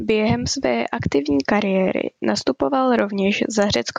Během své aktivní kariéry nastupoval rovněž za řeckou